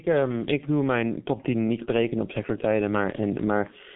um, ik doe mijn top 10 niet berekenen op sectortijden, maar, en, maar